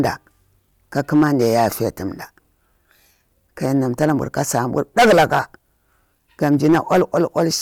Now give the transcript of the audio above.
mda ka kumande yafetu mda ka hyel namtu alamburu kasa mbura ɗaklaksa ga mji na ol ol